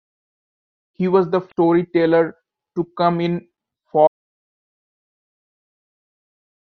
He was the story-teller to come in form